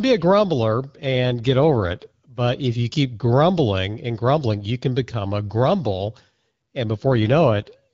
be a grumbler and get over it, but if you keep grumbling and grumbling, you can become a grumble and before you know it,